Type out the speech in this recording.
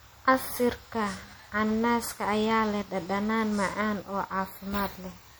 Casiirka cananaaska ayaa leh dhadhan macaan oo caafimaad leh.